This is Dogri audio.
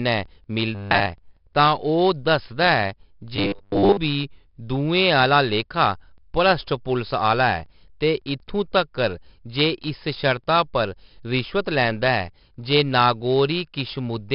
मिलदा ऐ, तां ओह्‌‌ दसदा ऐ जे ओह्‌‌ बी दुएं आह्‌ला लेखा भ्रश्ट पुलस आह्‌‌‌ला ऐ ते इत्थूं तक्कर ​​जे इस शर्ता पर रिश्वत लैंदा ऐ जे नागोरी किश मुद्दें